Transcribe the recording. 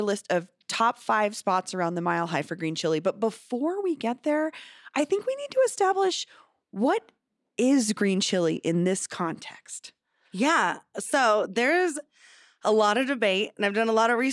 list of top five spots around the mile high for green chili. But before we get there, I think we need to establish what is green chili in this context? Yeah. So there's a lot of debate and I've done a lot of